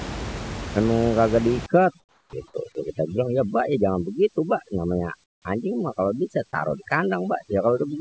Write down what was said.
emang kagak diikat gitu, ya kita bilang ya bak jangan begitu bak namanya anjing mah kalau bisa taruh di kandang bak ya kalau dah begini